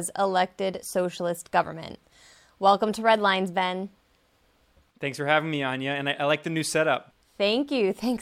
elected socialist government. Welcome to Red Lines, Ben. Thanks for having me, Anya, and I, I like the new setup. Thank you. Thanks